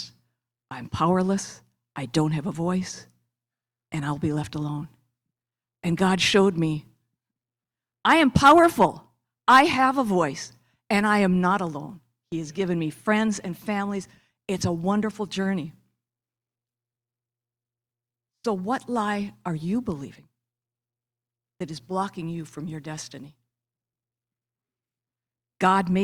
I'm powerless, I don't have a voice, and I'll be left alone. And God showed me I am powerful, I have a voice, and I am not alone. He has given me friends and families. It's a wonderful journey. So, what lie are you believing that is blocking you from your destiny? God